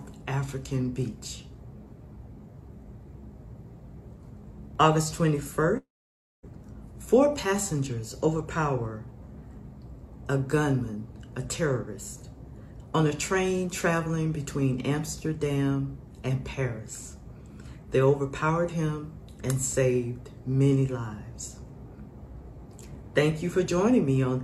African beach. August 21st, Four passengers overpower a gunman, a terrorist, on a train traveling between Amsterdam and Paris. They overpowered him and saved many lives. Thank you for joining me on